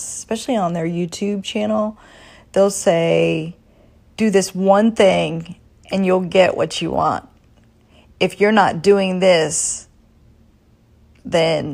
especially on their YouTube channel. They'll say, Do this one thing and you'll get what you want. If you're not doing this, then